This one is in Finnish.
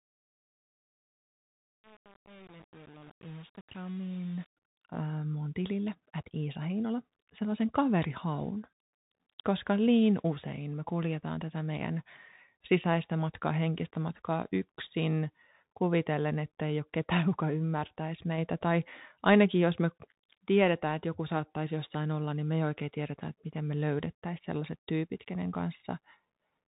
Mä laitoin eilen illalla Instagramiin äh, mun tilille, at Iisa Heinola, sellaisen kaverihaun. Koska liin usein me kuljetaan tätä meidän sisäistä matkaa, henkistä matkaa yksin, kuvitellen, että ei ole ketään, joka ymmärtäisi meitä. Tai ainakin jos me tiedetään, että joku saattaisi jossain olla, niin me ei oikein tiedetä, että miten me löydettäisiin sellaiset tyypit, kenen kanssa